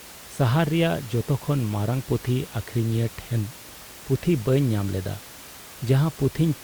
ᱥᱟᱦᱟᱨ ᱨᱮᱭᱟᱜ ᱡᱚᱛᱚ ᱠᱷᱚᱱ ᱢᱟᱨᱟᱝ ᱯᱩᱛᱷᱤ ᱟᱹᱠᱷᱨᱤᱧᱤᱭᱟᱹ ᱴᱷᱮᱱ ᱯᱩᱛᱷᱤ ᱵᱟᱹᱧ ᱧᱟᱢ ᱞᱮᱫᱟ ᱡᱟᱦᱟᱸ ᱯᱩᱛᱦᱤᱧ